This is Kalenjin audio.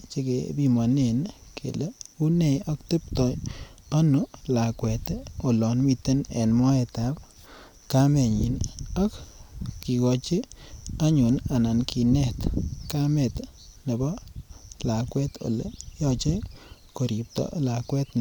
che kepimonen kele une ak tepto ano lakwet olamiten moetab kamenyin ak kigochi anyun anan kinet kamet nebo lakwet ole yoche koripto lakwet